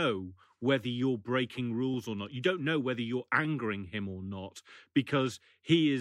know whether you're breaking rules or not, you don't know whether you're angering him or not, because he